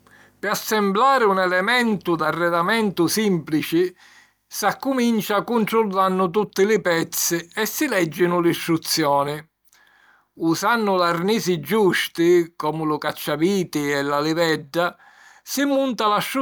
Pi assemblari un elementu d’arredamentu sìmplici, s'accumincia cuntrullannu tutti li pezzi e si lègginu l'istruzioni. Usannu l'arnisi giusti, comu lu cacciaviti e la livedda, si munta la